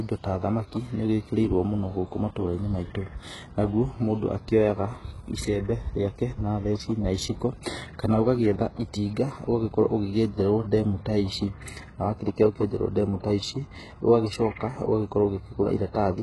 ta wa thamaki nĩ wĩkĩrĩirwo mũno gũkũ matũra-inĩ maitũ, naguo mũndũ akĩoyaga icembe rĩake na theci na iciko. Kana ũgagĩetha itinga ũgagĩkorwo ũkĩenjerwo ndemu ta ici. Wa kĩrĩkia gũkĩenjerwo ndemu ta ici ũgagĩcoka ũgakorwo ũgĩkĩgura iratathi